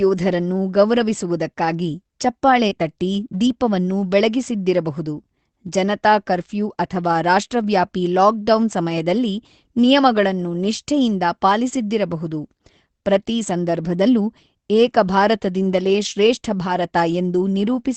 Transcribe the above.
ಯೋಧರನ್ನು ಗೌರವಿಸುವುದಕ್ಕಾಗಿ ಚಪ್ಪಾಳೆ ತಟ್ಟಿ, ದೀಪವನ್ನು ಬೆಳಗಿಸಿದ್ದಿರಬಹುದು, ಜನತಾ ಕರ್ಫ್ಯೂ ಅಥವಾ ರಾಷ್ಟ್ರವ್ಯಾಪಿ ಲಾಕ್ಡೌನ್ ಸಮಯದಲ್ಲಿ ನಿಯಮಗಳನ್ನು ನಿಷ್ಠೆಯಿಂದ ಪಾಲಿಸಿದ್ದಿರಬಹುದು, ಪ್ರತಿ ಸಂದರ್ಭದಲ್ಲೂ ಏಕ ಭಾರತದಿಂದಲೇ ಶ್ರೇಷ್ಠಭಾರತ ಎಂದು